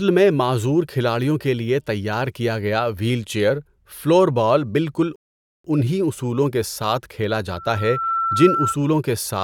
میں معذور کھلاڑیوں کے لیے تیار کیا گیا وہیل چیئر فلور بال بالکل ان ہی اصولوں کے ساتھ کھیلا جاتا ہے جن اصولوں کے ساتھ